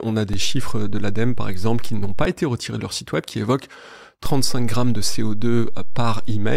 on a des chiffres de l'ADEME, par exemple, qui n'ont pas été retirés de leur site web, qui évoquent 35 grammes de CO2 par email.